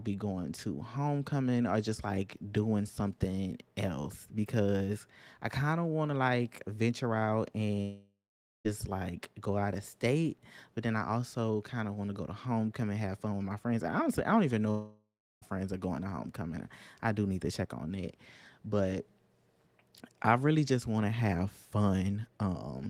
be going to homecoming or just like doing something else because I kind of want to like venture out and just like go out of state. But then I also kind of want to go to homecoming, have fun with my friends. I honestly, I don't even know friends are going to homecoming. I do need to check on that. But I really just want to have fun um,